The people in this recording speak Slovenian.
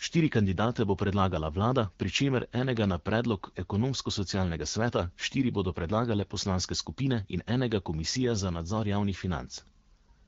Štiri kandidate bo predlagala vlada, pri čemer enega na predlog Ekonomsko socialnega sveta, štiri bodo predlagale poslanske skupine in enega komisija za nadzor javnih financ.